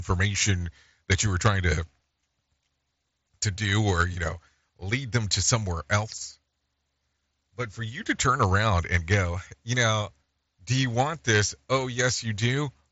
information that you were trying to to do or, you know, lead them to somewhere else. But for you to turn around and go, you know, do you want this? Oh, yes, you do.